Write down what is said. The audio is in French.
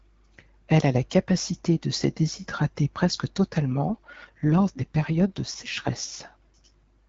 Elle a la capacité de se déshydrater presque totalement lors des périodes de sécheresses.